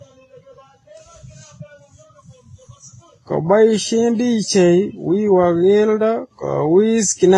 Kopoishen dj wiwa keldo kowis